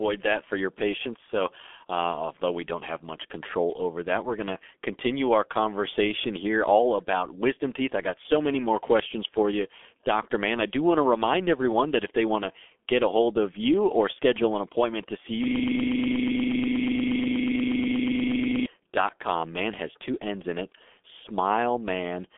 avoid that for your patients. So, uh, although we don't have much control over that, we're going to continue our conversation here all about wisdom teeth. I got so many more questions for you, Dr. Mann. I do want to remind everyone that if they want to get a hold of you or schedule an appointment to see you, smilemann.com. Mann has two N's in it, smilemann.com